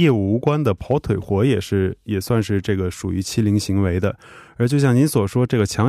业务无关的跑腿活，也是也算是这个属于欺凌行为的。而就像您所说，这个强